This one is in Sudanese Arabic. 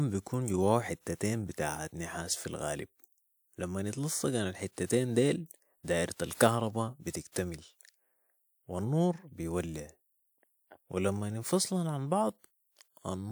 بيكون جواه حتتين بتاعات نحاس في الغالب لمن يتلصقن الحتتن ديل دايره الكهرباء بتكتمل والنور بولع ولما يتفصلن عن بعض